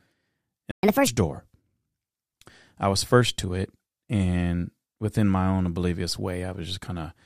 In the first door, I was first to it and within my own oblivious way, I was just kind of